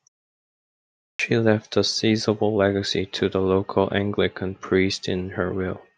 She left a sizeable legacy to the local Anglican priest in her will.